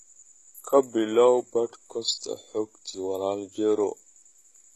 ka bilow podcast hoogtii walaal jero